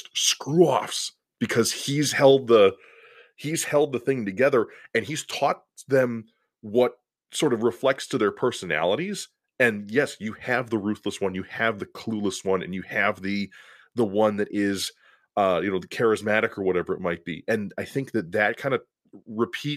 screw offs because he's held the He's held the thing together and he's taught them what sort of reflects to their personalities. And yes, you have the ruthless one, you have the clueless one, and you have the the one that is uh, you know, the charismatic or whatever it might be. And I think that that kind of repeat,